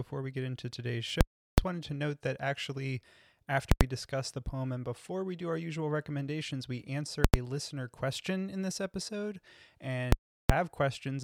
before we get into today's show, wanted to note that actually, after we discuss the poem and before we do our usual recommendations, we answer a listener question in this episode. And have questions